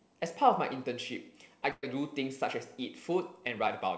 as part of my internship I get to do things such as eat food and write about